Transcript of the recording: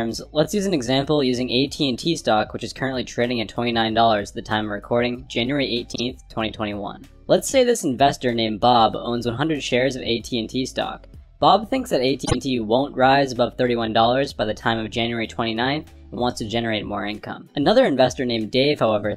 terms, let's use an example using AT&T stock which is currently trading at $29 at the time of recording, January 18th, 2021. Let's say this investor named Bob owns 100 shares of AT&T stock. Bob thinks that AT&T won't rise above $31 by the time of January 29th and wants to generate more income. Another investor named Dave, however,